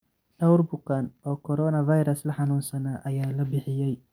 Dhawr bukaan oo coronavirus laaxanunsana ayaa la bixiyey.